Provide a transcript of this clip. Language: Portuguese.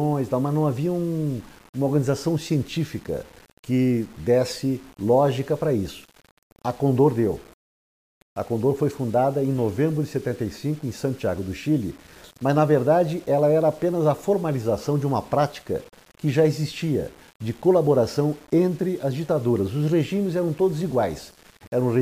mas não havia um, uma organização científica que desse lógica para isso. A Condor deu. A Condor foi fundada em novembro de 75 em Santiago do Chile, mas na verdade ela era apenas a formalização de uma prática que já existia de colaboração entre as ditaduras. Os regimes eram todos iguais, eram